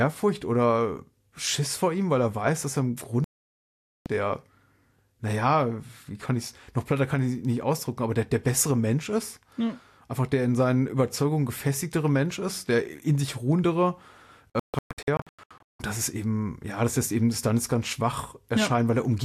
Ehrfurcht oder Schiss vor ihm, weil er weiß, dass er im Grunde der, naja, wie kann ich es, noch platter kann ich es nicht ausdrücken, aber der, der bessere Mensch ist. Mhm. Einfach der in seinen Überzeugungen gefestigtere Mensch ist, der in sich ruhendere äh, Charakter. Und das ist eben, ja, das ist eben das Stannis ganz schwach erscheinen, ja. weil er umgeben